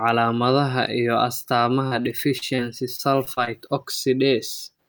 calaamadaha iyo astaamaha deficiency Sulfite oxidase?